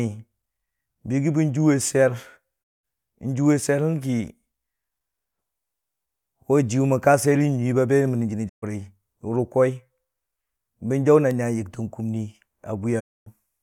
bən yɨgii bən jʊwe swiyer, jʊwe swiye hən ki ji we mən ka swiyer ki nyuu ba be mənnən jinii jaʊri wʊ rə kooi bən jaʊ na nya yʊgtəng kumni abwiya